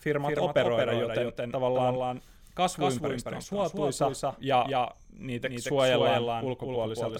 firmat operoida, joten tavallaan kasvuympäristö on suotuisa ja niitä suojellaan ulkopuoliselta